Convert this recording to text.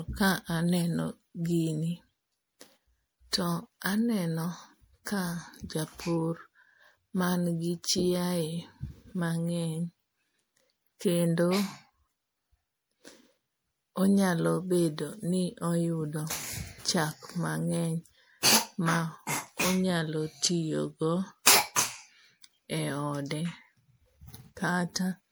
ka aneno gini, to aneno ka japur man gi chiae mang'eny kendo onyalo bedo ni oyudo chak mang'eny ma onyalo tiyo go e ode. Kata